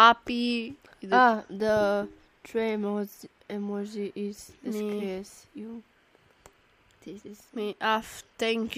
happy. The ah, the tray emoji, emoji is, is me. you this is me. Af, thank